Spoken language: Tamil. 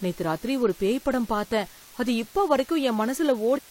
நேத்து ராத்திரி ஒரு பேய் படம் பார்த்தேன், அது இப்ப வரைக்கும் என் மனசுல